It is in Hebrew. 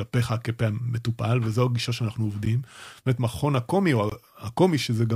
כלפיך כפי המטופל, וזו הגישה שאנחנו עובדים. באמת, מכון הקומי, או הקומי, שזה גם